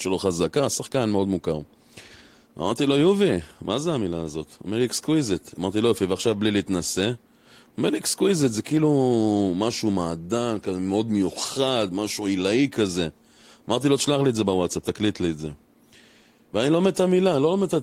שלו חזקה, שחקן מאוד מוכר. אמרתי לו, יובי, מה זה המילה הזאת? אומר לי, אקסקוויזית. אמרתי לו, יופי, ועכשיו בלי להתנשא. אומר לי, אקסקוויזית זה כאילו משהו מעדן, כזה מאוד מיוחד, משהו עילאי כזה. אמרתי לו, תשלח לי את זה בוואטסאפ, תקליט לי את זה. ואני לומד את המילה, אני לא לומד את